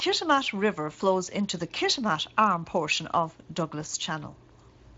Kitimat River flows into the Kitimat Arm portion of Douglas Channel.